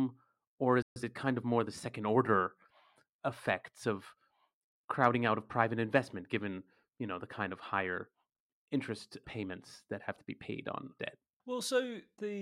or is it kind of more the second order effects of crowding out of private investment given, you know, the kind of higher interest payments that have to be paid on debt? Well, so the